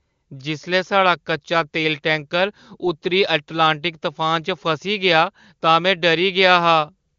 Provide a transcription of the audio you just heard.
जिसलै साढ़ा कच्चा तेल टैंकर उत्तरी अटलांटिक तफान च फसी गेआ तां में डरी गेआ हा।